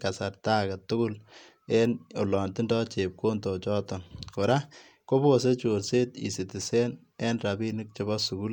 kasarta age tugul en olaan tindaa chepkondook chotoon kora kobose chorset []e citizen [] en rapinik chebo sugul